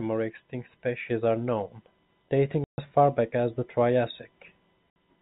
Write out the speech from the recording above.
more extinct species are known, dating as far back as the Triassic.